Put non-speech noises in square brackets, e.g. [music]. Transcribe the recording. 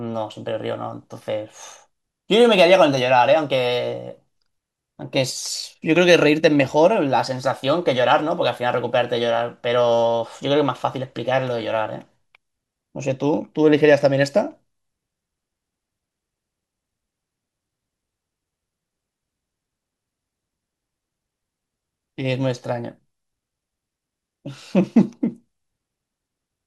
No, siempre río, no. Entonces, uf. yo creo que me quedaría con el de llorar, ¿eh? Aunque Aunque es- yo creo que reírte es mejor la sensación que llorar, ¿no? Porque al final recuperarte de llorar. Pero uf, yo creo que es más fácil explicar lo de llorar, ¿eh? No sé, tú, tú elegirías también esta y es muy extraño. [laughs]